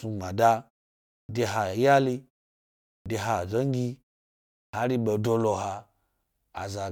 gbmada de ha iyali, de ha dangi hari ɓedo lo ha za